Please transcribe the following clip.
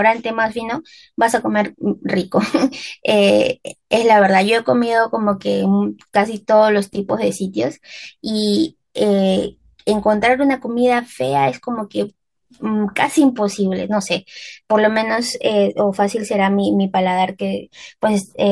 restaurante más fino vas a comer rico. Eh, es la verdad, yo he comido como que en casi todos los tipos de sitios y eh, encontrar una comida fea es como que mm, casi imposible, no sé, por lo menos eh, o fácil será mi, mi paladar que pues